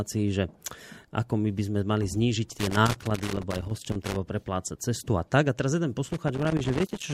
že ako my by sme mali znížiť tie náklady, lebo aj hosťom treba preplácať cestu a tak. A teraz jeden poslucháč vraví, že viete čo,